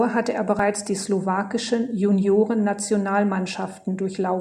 hatte er bereits die slowakischen Juniorennationalmannschaften durchlaufen.